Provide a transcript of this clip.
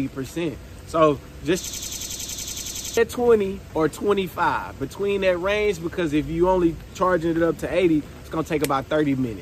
90%. So just at 20 or 25 between that range because if you only charging it up to 80 it's gonna take about 30 minutes